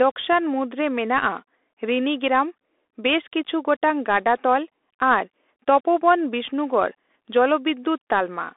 ᱞᱚᱠᱥᱟᱱ ᱢᱩᱫᱨᱮ ᱢᱮᱱᱟᱜᱼᱟ ᱨᱤᱱᱤ ᱜᱮᱨᱟᱢ, ᱵᱮᱥ ᱠᱤᱪᱦᱷᱩ ᱜᱚᱴᱟᱝ ᱜᱟᱰᱟ ᱛᱚᱞ ᱟᱨ ᱛᱚᱯᱚᱵᱚᱱ ᱵᱤᱥᱱᱩᱜᱚᱲ ᱡᱚᱞᱚᱵᱤᱫᱩᱛ ᱛᱟᱞᱢᱟ ᱾